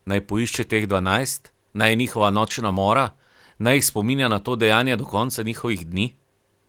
naj poišče teh dvanajst, naj je njihova nočna mora, naj jih spominja na to dejanje do konca njihovih dni?